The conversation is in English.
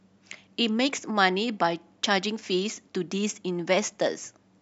it makes money by charging fees to these investors